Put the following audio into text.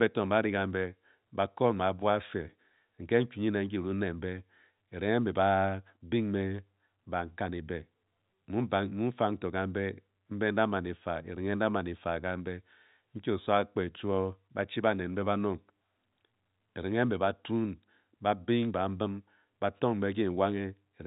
mbe to mba ri gambe ba-ko me abuo afe nke n-kwu nyin nen kirun ne mbe, giringe m-be baa bing me bankan e be mmu mmu fang to gam be, m-be n-da maan efa, e-renge n-da maan e-faa gam be. Nkie oso akpe chuoo ba chi baned mbe banong. Erenge mbe ba tuun ba being bam bim, ba tong be ken wange